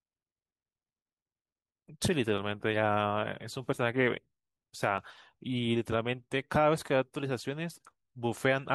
Sí, literalmente ya es un personaje que, o sea, y literalmente cada vez que da actualizaciones, bufean a